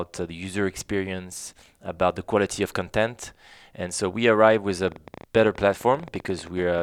uh, the user experience about the quality of content and so we arrived with a better platform because we're